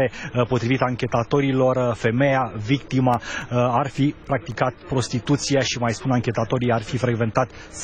potrivit anchetatorilor, copiilor, uh, femeia, victima uh, ar fi practicat prostituția și mai spun anchetatorii ar fi frecventat